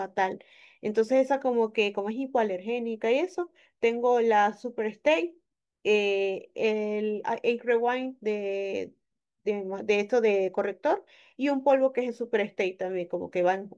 fatal. Entonces esa como que, como es hipoalergénica y eso, tengo la Superstay, eh, el A- Age Rewind de, de, ma- de esto de corrector y un polvo que es el Superstay también, como que va en,